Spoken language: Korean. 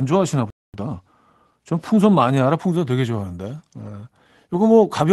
좋아하시나 보다. 전 풍선 많이 알아. 풍선 되게 좋아하는데. 예. 요거 뭐